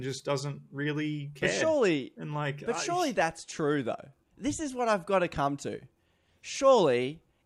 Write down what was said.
just doesn't really care. But surely, and like, but I, surely that's true though. This is what I've got to come to. Surely